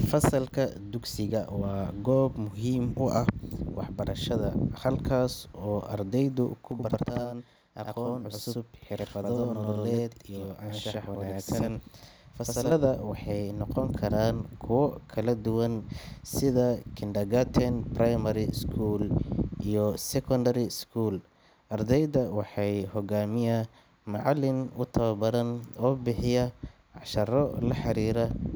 Fasalka dugsigu waa goob muhiim u ah waxbarashada, halkaas oo ardaydu ku bartaan aqoon cusub, xirfado nololeed, iyo anshax wanaagsan. Fasallada waxay noqon karaan kuwo kala duwan sida kindergarten, primary school, iyo secondary school. Ardayda waxaa hogaamiya macallin u tababaran oo bixiya casharro la xiriira